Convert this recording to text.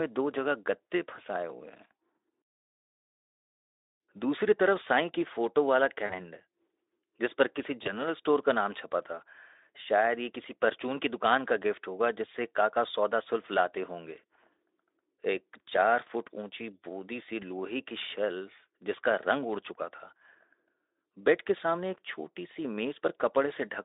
में दो जगह गत्ते फंसाए हुए हैं दूसरी तरफ साई की फोटो वाला कैलेंडर जिस पर किसी जनरल स्टोर का नाम छपा था शायद ये किसी परचून की दुकान का गिफ्ट होगा जिससे काका सौदा सुल्फ लाते होंगे एक चार फुट ऊंची बूदी सी लोहे की शेल्फ जिसका रंग उड़ चुका था बेड के सामने एक छोटी सी मेज पर कपड़े से ढका